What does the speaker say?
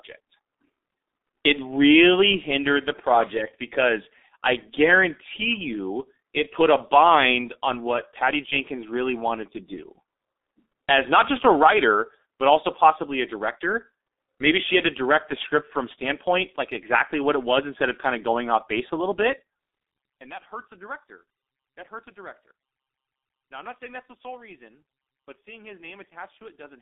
project. It really hindered the project because I guarantee you it put a bind on what Patty Jenkins really wanted to do as not just a writer, but also possibly a director maybe she had to direct the script from standpoint like exactly what it was instead of kind of going off base a little bit and that hurts a director that hurts a director now i'm not saying that's the sole reason but seeing his name attached to it doesn't